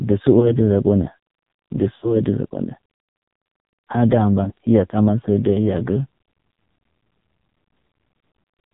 dɨsɨo dɨ zɚkonɚ dɨ dɨ zɚkonɚ ha nda ɓan hɨya tsama sɚ dɚɚ hɨya gɚ